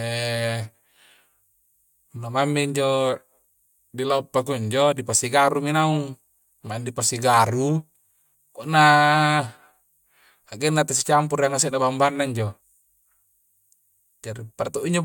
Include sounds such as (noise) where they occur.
E (hesitation) numaing mi injo di lau pakunjo di pasigarumi naung maeng dipasigaru poko na agenna ta sicampuru asena bambangna injo jari pertu'i